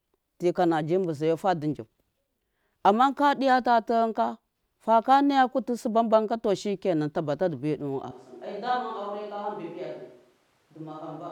tika naji buzayau fadi jau amma kadiya ta tonka fakanaya ku tisuba banka to shikenan ta bata dibi ɗumau asim ai dama aure hamba piyati duma hamba